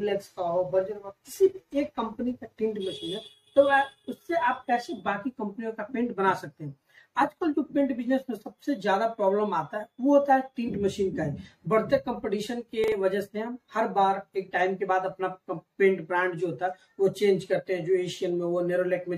Dulux का हो Berger का किसी भी एक कंपनी का टिंट मशीन है तो उससे आप कैसे बाकी कंपनियों का पेंट बना सकते हैं आजकल जो पेंट बिजनेस में सबसे ज्यादा प्रॉब्लम आता है वो होता है टिंट मशीन का है बढ़ते कंपटीशन के वजह से हम हर बार एक टाइम के बाद अपना पेंट ब्रांड जो होता है वो चेंज करते हैं जो एशियन में वो नेरोलेक में